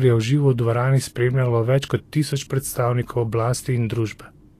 je v živo v dvorani spremljalo več kot tisoč predstavnikov oblasti in družbe.